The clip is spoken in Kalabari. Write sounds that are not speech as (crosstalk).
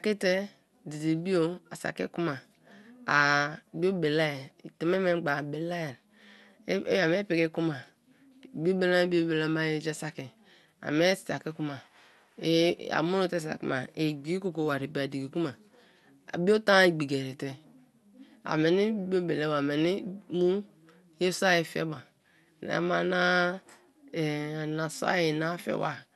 te dede bio a saki kuma a bio betea; i teme memgba belea (hesitation) i mie piki kuma biobele ma-e biobele ma-e; jaa saki a mie saki kuma (hesitation) a mono te saki kuma i igbiki koko wari bo ai diki kma, a bio ton-a igbiki erite i meni biobele ba, a meni mu ye-sor-a fe ba, na ma na, (hesitation) ani-sor na fe ba,